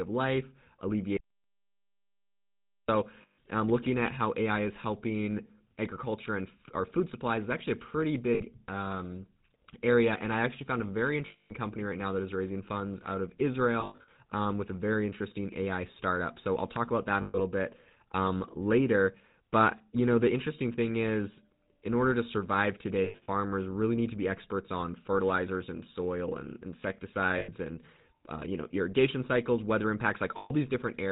of life, alleviating So, um, looking at how AI is helping agriculture and f- our food supplies is actually a pretty big um, area. And I actually found a very interesting company right now that is raising funds out of Israel um, with a very interesting AI startup. So I'll talk about that a little bit um, later. But you know, the interesting thing is in order to survive today, farmers really need to be experts on fertilizers and soil and insecticides and uh, you know irrigation cycles, weather impacts, like these different